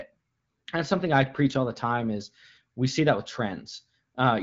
And it's something I preach all the time is we see that with trends. Uh,